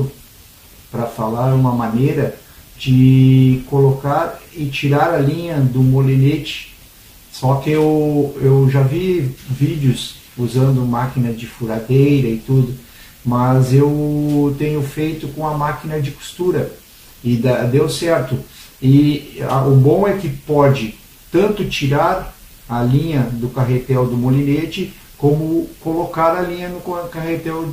para falar uma maneira de colocar e tirar a linha do molinete. Só que eu, eu já vi vídeos usando máquina de furadeira e tudo, mas eu tenho feito com a máquina de costura e deu certo. E o bom é que pode tanto tirar a linha do carretel do molinete como colocar a linha no carretel